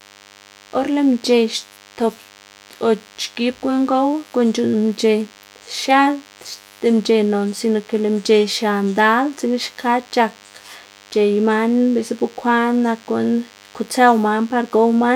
Or lëꞌ mc̲h̲e xtop o xgib guꞌn gow, guꞌn c̲h̲uꞌnn mc̲h̲e xiaꞌda mc̲h̲e non sino ke lëꞌ mc̲h̲e xia ndal, dzekna xka c̲h̲ak c̲h̲ey man biꞌlsa bekwaꞌn nak guꞌn kutsëw man par gow man,